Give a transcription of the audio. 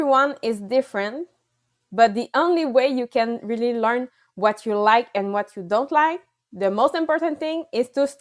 everyone is different, but the only way you can really learn what you like and what you don't like, the most important thing is to